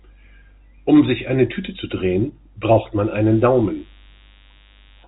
Um sich eine Tüte zu drehen, braucht man einen Daumen.